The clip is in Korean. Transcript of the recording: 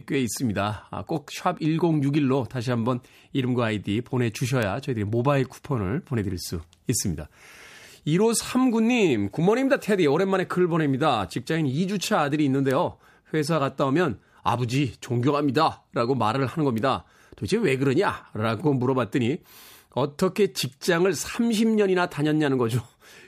꽤 있습니다. 아, 꼭샵 1061로 다시 한번 이름과 아이디 보내주셔야 저희들이 모바일 쿠폰을 보내드릴 수 있습니다. 1539님, 굿모닝입니다, 테디. 오랜만에 글 보냅니다. 직장인 2주차 아들이 있는데요. 회사 갔다 오면 아버지 존경합니다. 라고 말을 하는 겁니다. 도대체 왜 그러냐? 라고 물어봤더니 어떻게 직장을 30년이나 다녔냐는 거죠.